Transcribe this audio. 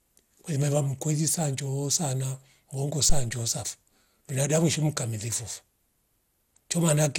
kwai veiva mkoli saa njo sana mwongo saa njosafo binadamu shi mkamilifu fo, chomanake